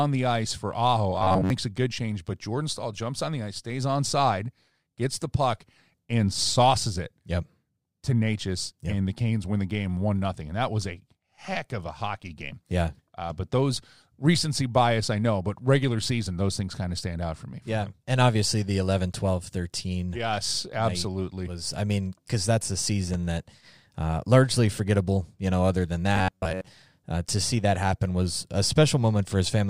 the ice for Aho. Aho makes a good change, but Jordan Staal jumps on the ice, stays on side, gets the puck, and sauces it. Yep. To Necas, yep. and the Canes win the game one nothing, and that was a heck of a hockey game. Yeah. Uh, but those recency bias, I know, but regular season, those things kind of stand out for me. For yeah. Them. And obviously the 11, 12, 13. Yes, absolutely. Was I mean, because that's the season that uh, largely forgettable, you know, other than that. But uh, to see that happen was a special moment for his family.